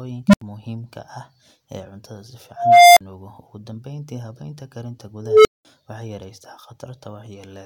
muhiimka ah ee cuntada si fiican nuugo. Ugu dambeyntii, habaynta karinta waxay yareysaa khatarta waxyeellada